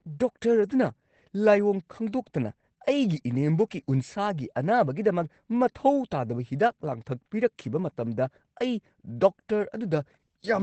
doctor ꯑꯗꯨꯅ ꯂꯥꯏꯑꯣꯡ ꯈꯪꯗꯣꯛꯇꯅ ꯑꯩꯒꯤ ꯏꯅꯦꯝꯕꯣꯛꯀꯤ ꯎꯟꯁꯥꯒꯤ ꯑꯅꯥꯕꯒꯤꯗꯃꯛ ꯃꯊꯧ ꯇꯥꯗꯕ ꯍꯤꯗꯥꯛ-ꯂꯥꯡꯊꯛ ꯄꯤꯔꯛꯈꯤꯕ ꯃꯇꯝꯗ ꯑꯩ ꯗꯣꯛꯇꯔ ꯑꯗꯨꯗ ꯌꯥꯝꯅ